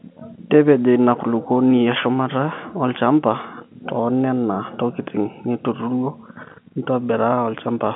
tapejo ina kulukuoni eshumata olchambamba toonena tokitin ninturruro intobirita olchamba